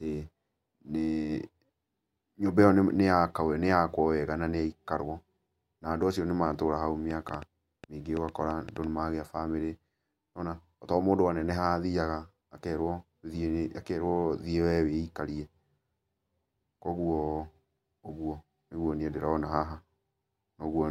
nyũmba ĩyo nĩ yakwo wega na nĩ yaikarwo. Na andũ acio nĩ matũũra hau mĩaka mĩingĩ ũgakora andũ nĩ magĩa bamĩrĩ. Ona to mũndũ aneneha athiaga, akerwo thiĩ akerwo thiĩ we wĩikarie. Kũguo nĩguo niĩ ndĩrona haha. Ũguo